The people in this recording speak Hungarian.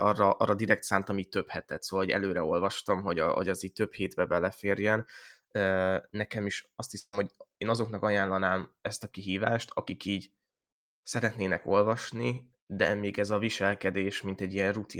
arra, arra direkt szántam így több hetet, szóval hogy előre olvastam, hogy, a, hogy az így több hétbe beleférjen. Nekem is azt hiszem, hogy én azoknak ajánlanám ezt a kihívást, akik így szeretnének olvasni, de még ez a viselkedés, mint egy ilyen rutin